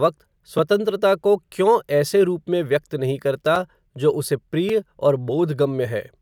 वक्त, स्वतंत्रता को क्यों, ऐसे रूप में व्यक्त नहीं करता, जो उसे प्रिय, और बोधगम्य है